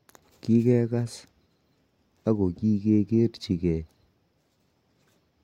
Kikekas ak kikekerchigei